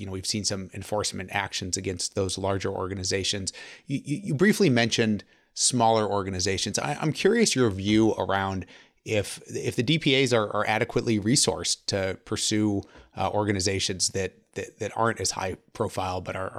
you know, we've seen some enforcement actions against those larger organizations. You, you, you briefly mentioned smaller organizations. I, am curious your view around if if the DPAs are, are adequately resourced to pursue uh, organizations that, that, that aren't as high profile but are,